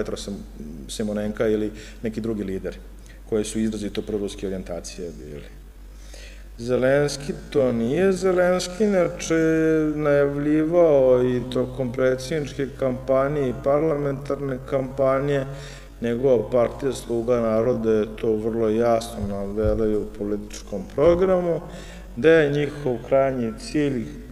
Petra Simonenka ili neki drugi lideri koji su izrazito proruske orijentacije bili. Zelenski to nije. Zelenski inače najavljivao i tokom predsjedničke kampanje i parlamentarne kampanje, njegova partija Sluga naroda je to vrlo jasno navela i u političkom programu, da je njihov krajnji cilj,